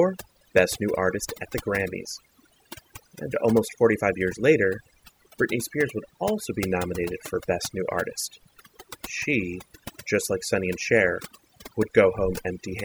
for Best New Artist at the Grammys. And almost 45 years later, Britney Spears would also be nominated for Best New Artist. She, just like Sonny and Cher, would go home empty